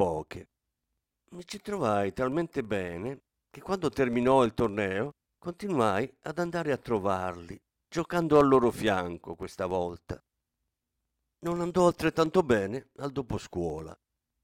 poche. Mi ci trovai talmente bene che quando terminò il torneo continuai ad andare a trovarli, giocando al loro fianco questa volta. Non andò altrettanto bene al doposcuola.